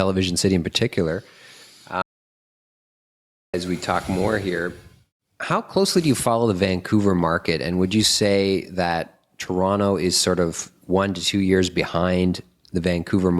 Television City in particular. as we talk more here, how closely do you follow the Vancouver market, and would you say that Toronto is sort of one to two years behind the Vancouver